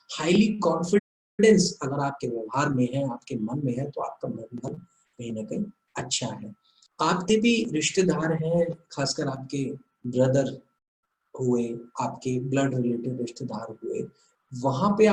highly confidence अगर आपके व्यवहार में है आपके मन में है तो आपका मंगल कहीं ना कहीं अच्छा है आपके भी रिश्तेदार हैं खासकर आपके ब्रदर हुए आपके ब्लड रिलेटेड रिश्तेदार हुए वहां पे